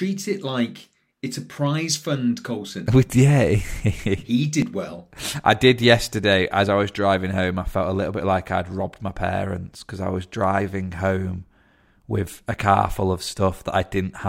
treat it like it's a prize fund, Colson. Yeah. he did well. I did yesterday as I was driving home. I felt a little bit like I'd robbed my parents because I was driving home with a car full of stuff that I didn't